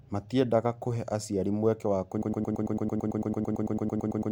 Matiendaga kũhe aciari mweke wa